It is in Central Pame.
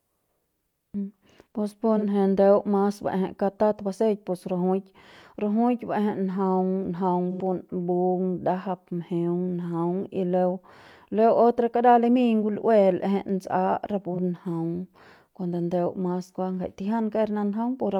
pus punje ndeu mas ba'ejei katat baseik pus rajuik, rajuik ba'eje njaung njaung pun mbung ndajap mjeung njaung y luego luego otro kara limiñ ngul'ue l'eje nts'a rapu njaung lem njaung cuando ndeu mas kuajai tijian ker nanjaung pu